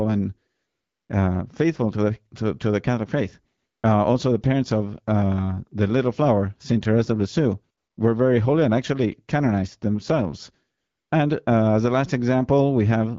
and uh, faithful to the to, to the Catholic faith. Uh, also, the parents of uh, the Little Flower, Saint Teresa of Lisieux, were very holy and actually canonized themselves. And uh, as a last example, we have